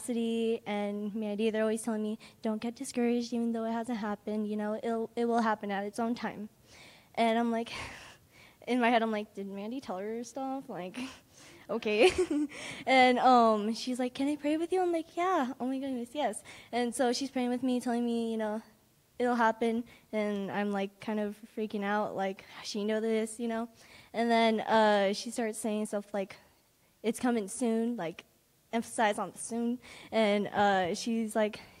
Cassidy and Mandy, they're always telling me, don't get discouraged even though it hasn't happened, you know, it'll, it will happen at its own time. And I'm like, in my head, I'm like, did Mandy tell her stuff? Like, okay. and um, she's like, can I pray with you? I'm like, yeah. Oh my goodness, yes. And so she's praying with me, telling me, you know, it'll happen. And I'm like, kind of freaking out, like, she know this, you know. And then uh, she starts saying stuff like, it's coming soon, like emphasize on soon. And uh, she's like,